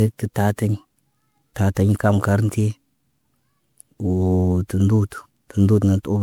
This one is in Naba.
ndet tə taatiɲ taa tiɲ kam karin ti. Woo tu ndut tu ndut na tə